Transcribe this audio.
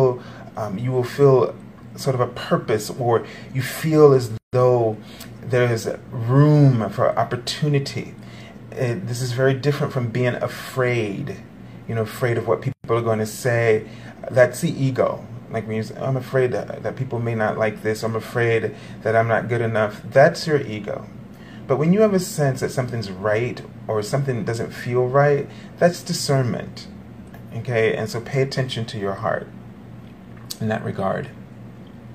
um, you will feel sort of a purpose or you feel as though there's room for opportunity. this is very different from being afraid you know, afraid of what people are going to say. That's the ego. Like when you say, I'm afraid that, that people may not like this. I'm afraid that I'm not good enough. That's your ego. But when you have a sense that something's right or something doesn't feel right, that's discernment. Okay, and so pay attention to your heart in that regard.